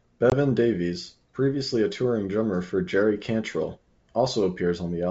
Bevan Davies, previously a touring drummer for Jerry Cantrell, also appears on the